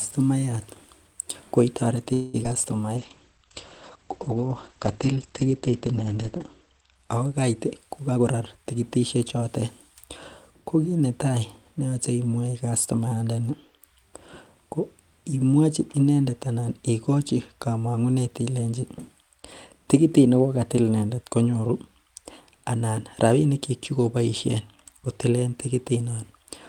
kastomayat koketoreti kastomaek ako katil tikitit inendet ih ako kait ko kakoror tikitisiek chotet ko kit netaa neyoche imwochi kastomayatndani ko imwochi inendet anan ikochi komong'unet ilenji tikitit nekokatil inendet konyoru anan rapinik kyik chekoboisien kotilen tikitit non